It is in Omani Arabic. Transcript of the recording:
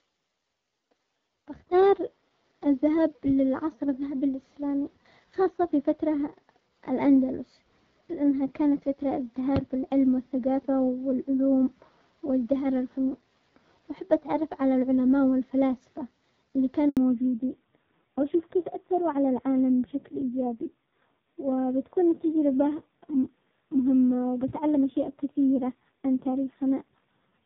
بختار الذهاب للعصر الذهبي الاسلامي خاصة في فترة الاندلس، لانها كانت فطرة ازدهار في العلم والثقافة والعلوم وازدهار الفنون، واحب اتعرف على العلماء والفلاسفة اللي كانوا موجودين واشوف كيف اثروا على العالم بشكل ايجابي، وبتكون التجربة م-مهمة وبتعلم اشياء كثيرة عن تاريخنا